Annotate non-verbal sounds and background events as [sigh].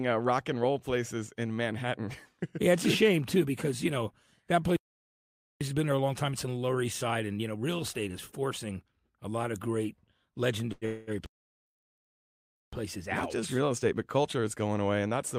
uh, rock and roll places in Manhattan. [laughs] yeah, it's a shame too because you know that place has been there a long time. It's in the Lower East Side, and you know real estate is forcing a lot of great legendary places out. Not just real estate, but culture is going away, and that's the main